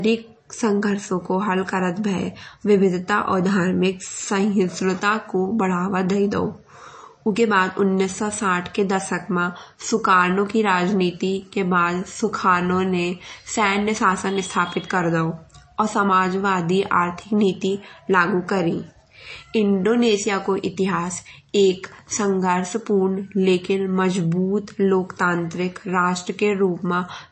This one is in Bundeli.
संघर्षो को हल करत भाये विविधता और धार्मिक सहिष्णुता को बढ़ावा दे दाओ। उके बाद उन्नीस सौ साठ के दशक मा सुकर्णो की राजनीति बाद सुकर्णो ने सैन्य शासन स्थापित कर दाओ। और समाजवादी आर्थिक नीति लागू करी। इण्डोनेशिया को इतिहास एक संघर्षपूर्ण लेकिन मजबूत लोकतांत्रिक राष्ट्र के रूप मा विकसित होने की बहुत ही अच्छी एक कहानी हेगी।